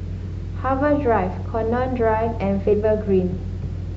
Harbour Drive Connaught Drive and Faber Green